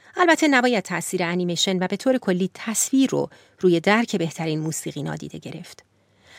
البته نباید تاثیر انیمیشن و به طور کلی تصویر رو روی درک بهترین موسیقی نادیده گرفت